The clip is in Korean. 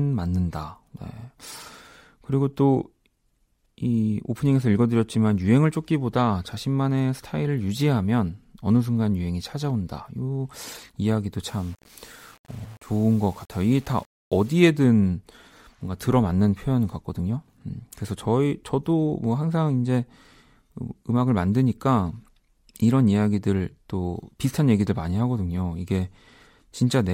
맞는다. 네. 그리고 또 이 오프닝에서 읽어드렸지만 유행을 쫓기보다 자신만의 스타일을 유지하면 어느 순간 유행이 찾아온다. 요 이야기도 참 어, 좋은 것 같아요. 이게 다 어디에든 뭔가 들어맞는 표현 같거든요. 음, 그래서 저희 저도 뭐 항상 이제 음악을 만드니까 이런 이야기들 또 비슷한 얘기들 많이 하거든요. 이게 진짜